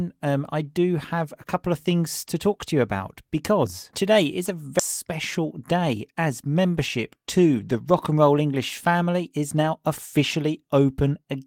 um, I do have a couple of things to talk to you about because today is a very special day as membership to the Rock and Roll English family is now officially open